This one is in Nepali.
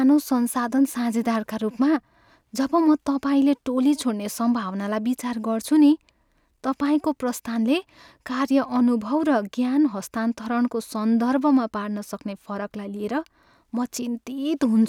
मानव संसाधन साझेदारका रूपमा, जब म तपाईँले टोली छोड्ने सम्भावनालाई विचार गर्छु नि, तपाईँको प्रस्थानले कार्य अनुभव र ज्ञान हस्तान्तरणको सन्दर्भमा पार्न सक्ने फरकलाई लिएर म चिन्तित हुन्छु।